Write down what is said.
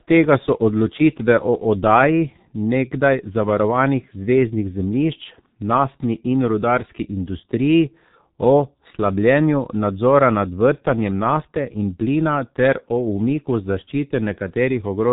tega so odločitve o oddaji nekdaj zavarovanih zveznih zemljišč naftni in rudarski industriji, o slabljenju nadzora nad vrtanjem nafte in plina ter o umiku zaščite nekaterih